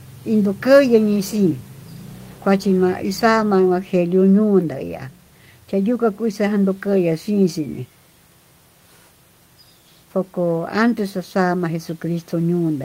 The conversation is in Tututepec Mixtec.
nito'o tuu xín kuachi ma'a ixama kuacheluu luña'a cha ihá xiyuka kuxuá nukaxa xinxi foco amba xaxa ma'a jesucritó nuu ña'a